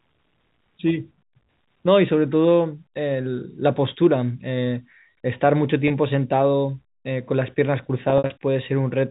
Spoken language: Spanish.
sí, no, y sobre todo el- la postura. eh, estar mucho tiempo sentado eh, con las piernas cruzadas puede ser un reto